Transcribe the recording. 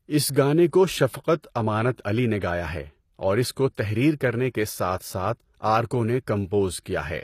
اس گانے کو شفقت امانت علی نے گایا ہے، اور اس کو تحریر کرنے کے ساتھ ساتھ آرکو نے کمپوز کیا ہے۔